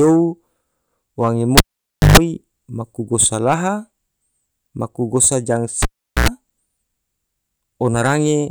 majou wange moi moi maku gosa laha maku gosa jang se ona range